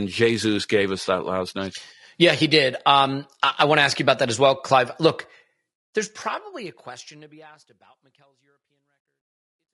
Jesus gave us that last night. Yeah, he did. Um, I, I want to ask you about that as well, Clive. Look, there's probably a question to be asked about Mikel's European record it's